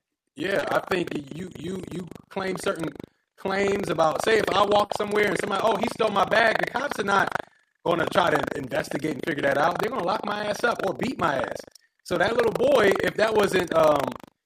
Yeah, I think you you you claim certain claims about say if I walk somewhere and somebody oh he stole my bag, the cops are not going to try to investigate and figure that out. They're going to lock my ass up or beat my ass. So that little boy, if that wasn't um,